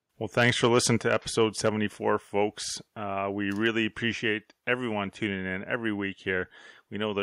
Well, thanks for listening to episode 74, folks. Uh, we really appreciate everyone tuning in every week here. We know